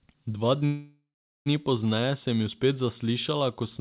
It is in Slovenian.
Dva dni pozneje sem ju spet zaslišala, ko sem